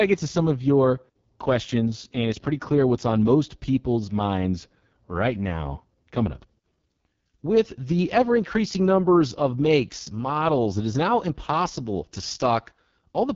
to get to some of your questions, and it's pretty clear what's on most people's minds right now. Coming up. With the ever increasing numbers of makes, models, it is now impossible to stock all the